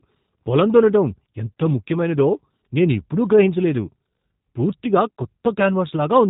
పొలం దున్నడం ఎంత ముఖ్యమైనదో నేనెప్పుడూ గ్రహించలేదు. పూర్తిగా కొత్త కాన్వాస్లాగా